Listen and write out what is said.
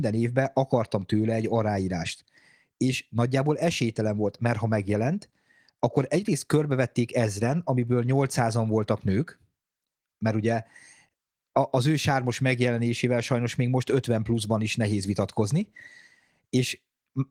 évben akartam tőle egy aráírást. És nagyjából esélytelen volt, mert ha megjelent, akkor egyrészt körbevették ezren, amiből 800-an voltak nők, mert ugye az ő sármos megjelenésével sajnos még most 50 pluszban is nehéz vitatkozni, és